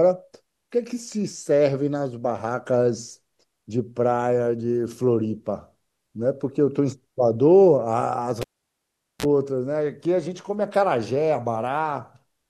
o que é que se serve nas barracas de praia de Floripa, né? Porque eu estou em Salvador, a- as outras, né? Aqui a gente come acarajé, abará,